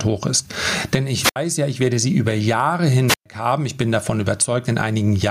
ist. Denn ich weiß ja, ich werde sie über Jahre hinweg haben. Ich bin davon überzeugt, in einigen